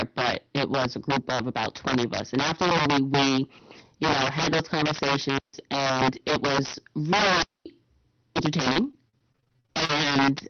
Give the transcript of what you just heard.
but it was a group of about 20 of us. And after the movie, we, you know, had those conversations and it was really entertaining. And